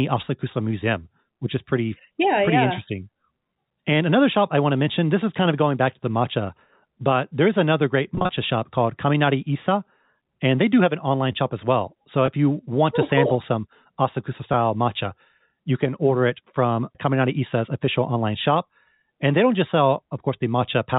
Asakusa museum, which is pretty yeah, pretty yeah. interesting. And another shop I want to mention, this is kind of going back to the matcha but there is another great matcha shop called Kaminari Issa, and they do have an online shop as well. So if you want to oh, sample cool. some Asakusa style matcha, you can order it from Kaminari Issa's official online shop. And they don't just sell, of course, the matcha